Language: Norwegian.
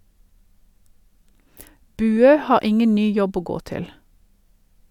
Buø har ingen ny jobb å gå til.